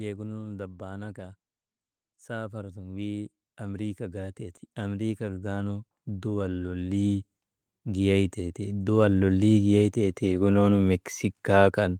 ileegununu ndabaanaka saafar sun wii amriika gaatee ti, amriika gagaanu duwal lolii giyay tee ti, duwal lolii giyaytee tiigununu meksik kaa kan,